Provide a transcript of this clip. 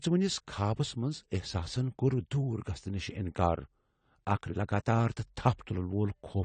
كھوژونِس خابس احساسن كو٘ر دوُر گژھنہٕ نِش انكار ، اكھ لگاتار نہٕ تھپھ تُلن وول خوفُك